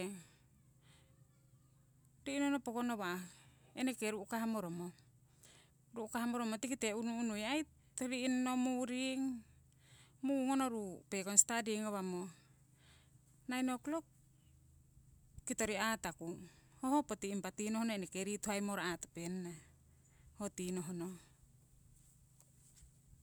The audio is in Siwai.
ri'nono pokonowa' eneke ru'kahmoromo, ru'kahmoromo tikite unu unui aii ri'nono, muring, mungonoru pekong study ngawamo, nine o'clock kitori aataku, hoho poti impa tinohno eneke ritunai moro atopenana, ho tinohno.